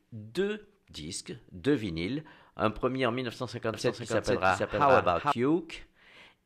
deux disques, deux vinyles, un premier en 1957 qui s'appellera How About You